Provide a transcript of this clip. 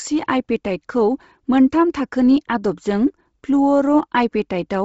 हायड्र'क्सिआपेटाइटखौ मोनथाम थाखोनि आदबजों फ्लुअर'आपेटाइटआव